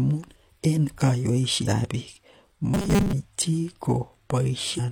mayani bik chechang boisien